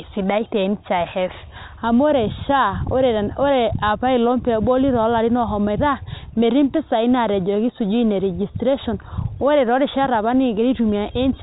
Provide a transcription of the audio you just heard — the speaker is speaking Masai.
esidai te NHIF amu ore SHA pee elotu apaelong' toolapaitin ooshomoita metii mpisaai naatejoiki sijui ineregistration ore toorishat apa nikigira aitumiaa